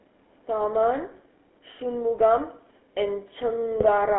Tharman Shunmugam and Chengara